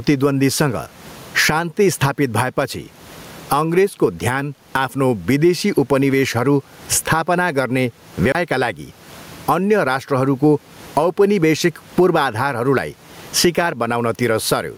प्रतिद्वन्द्वीसँग शान्ति स्थापित भएपछि, अङ्ग्रेजको ध्यान आफ्नो विदेशी उपनिवेशहरू स्थापना गर्ने व्यवसायका लागि अन्य राष्ट्रहरूको औपनिवेशिक पूर्वाधारहरूलाई सिकार बनाउनतिर सऱ्यो।